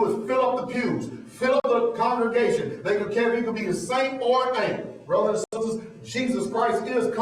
is fill up the pews, fill up the congregation. They could care, you could be a saint or an angel. Brothers and sisters, Jesus Christ is